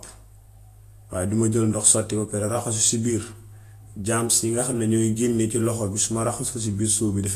Waaye duma jël ndox raxasu si biir jaams yi nga xam ni ñooy génne ci loxo bi, su ma raxasoo si biir soo bi dafaay